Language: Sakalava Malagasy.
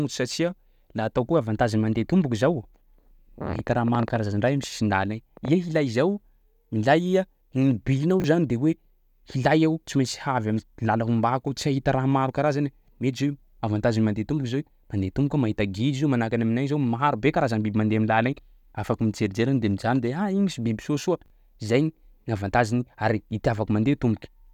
tongotry satsia laha ataoko hoo avantagen'ny mandeha tomboky zao mahita raha maro karazana ndray am'sisin-dàla igny, iha hilay zao milay iha ny but-nao zany de hoe hilay aho tsy maintsy havy am'làlako ombako aho, tsy ahita raha maro karazany, mety zao avantagen'ny mandeha tomboky zao mandeha tomboky zao mandeha tomboky aho mahita gidro manahaky ny aminay agny zao marobe karazany biby mandeha am'làla igny afaky mijerijery de mijano de ah! iny misy biby soasoa, zany ny avantageny ary itiavako mandeha tomboky.